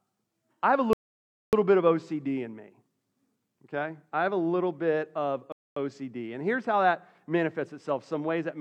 I have a little bit of OCD in me. Okay? I have a little bit of OCD. And here's how that manifests itself. Some ways that